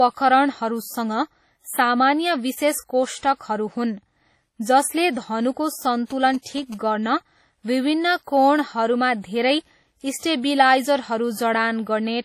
उपकरणहरूसँग सामान्य विशेष कोष्ठकहरू हुन् जसले धनुको सन्तुलन ठिक गर्न विभिन्न कोणहरूमा धेरै स्टेबिलाइजरहरू जडान गर्ने